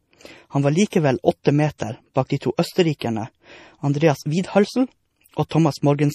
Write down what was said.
Han var likevel åtte meter bak de to østerrikerne Andreas Widhölzl og Thomas